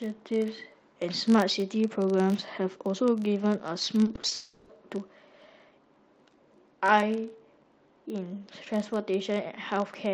initiatives and smart city programs have also given a spurt to I in transportation and health care